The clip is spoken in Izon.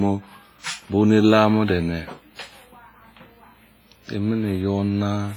mo bonu la mo de ne ke me ne iyo nau